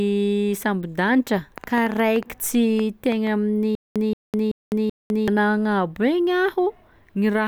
sambon-danitra ka raikitsy tegny amin'ny agnabo egny aho, gny raha